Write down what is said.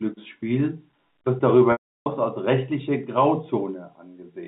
Internet-Glücksspiel wird darüber hinaus als rechtliche "Grauzone" angesehen.